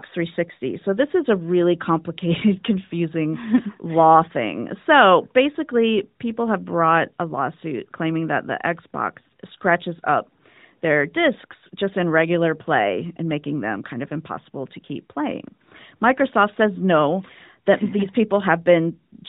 360. So, this is a really complicated, confusing law thing. So, basically, people have brought a lawsuit claiming that the Xbox scratches up their discs just in regular play and making them kind of impossible to keep playing. Microsoft says no, that these people have been